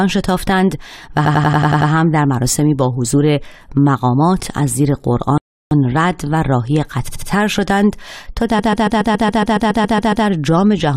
شتافتند و هم در مراسمی با حضور مقامات از زیر قرآن رد و راهی قطر شدند تا در جام